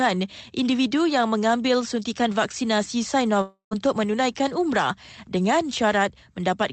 individu yang mengambil suntikan vaksinasi Sinovac untuk menunaikan umrah dengan syarat mendapatkan